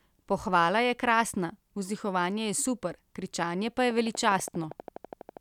Pohvala je krasna, vzdihovanje je super, kričanje pa je veličastno!